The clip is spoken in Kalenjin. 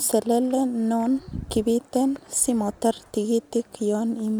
selele non kibiten simoter tikitik yon